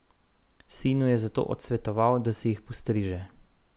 Sinu je zato odsvetoval, da si jih postriže.